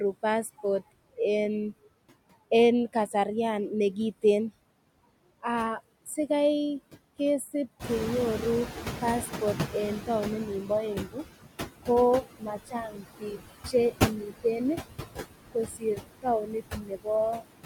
passport en kasaryan nekiten. Sikai kesib kenyoru passport en taoninimbo Embu ko machang biik che inyiten kosir taonit nebo